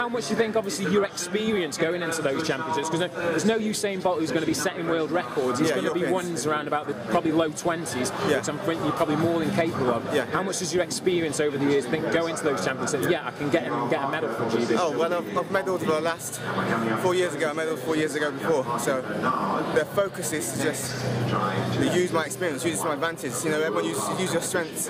much do you think, obviously, your experience going into those championships? Because there's no Usain Bolt who's going to be setting world records. He's yeah, going to be ones around about the probably low 20s, yeah. which I'm you're probably more than capable of. Yeah. How much does your experience over the years think go into those championships? Yeah, I can get and get a medal for GB. Oh well, I've, I've medalled for the last four years ago. I medalled four years ago before. So the focus is to just use my experience, use my advantage. You know, everyone uses use your strengths